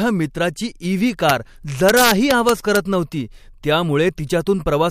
मित्राची E. V. Car जराही आवाज करत नव्हती त्यामुळे तिच्यातून प्रवास